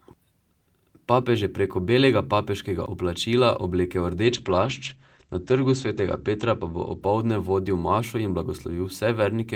Papež je preko belega papeškega oblačila oblekel rdeč plašč, na Trgu svetega Petra pa bo opoldne vodil mašo in blagoslovil vse vernike